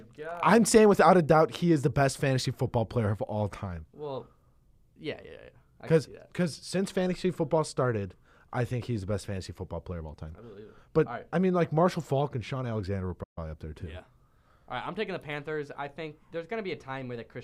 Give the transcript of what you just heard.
god. I'm saying without a doubt, he is the best fantasy football player of all time. well, yeah, yeah, yeah. Because, Because since fantasy football started, I think he's the best fantasy football player of all time. I believe it. But I mean, like Marshall Faulk and Shaun Alexander were probably up there too. Yeah. All right, I'm taking the Panthers. I think there's going to be a time where that